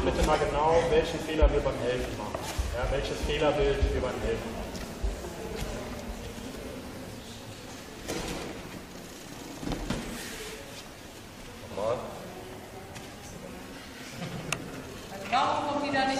bitte mal genau, welchen Fehler wir beim Helfen machen. Ja, welches Fehlerbild wir beim Helfen machen. Nochmal. Also warum kommen die da nicht